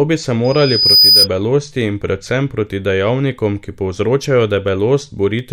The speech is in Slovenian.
bi se morali proti debelosti in predvsem proti dejavnikom, ki povzročajo debelost, boriti